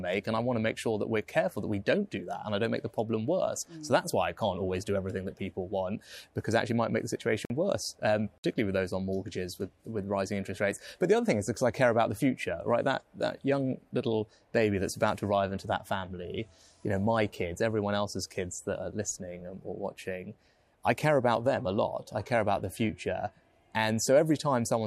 make. And I want to make sure that we're careful that we don't do that and I don't make the problem worse. Mm. So that's why I can't always do everything that people want because actually might make the situation worse, um, particularly with those on mortgages with, with rising interest rates. But the other thing is because I care about the future, right? That, that young little baby that's about to arrive into that family, you know, my kids, everyone else's kids that are listening or watching, I care about them a lot. I care about the future. And so every time someone